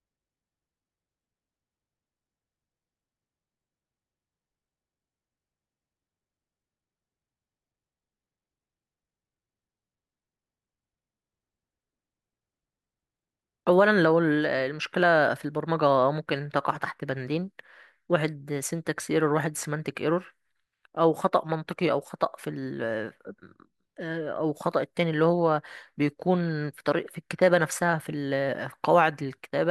اولا لو ال- المشكلة في البرمجة ممكن تقع تحت بندين واحد سينتاكس ايرور واحد سيمانتك ايرور او خطأ منطقي او خطأ في ال آه، او خطأ التاني اللي هو بيكون في طريق في الكتابة نفسها في ال- في قواعد الكتابة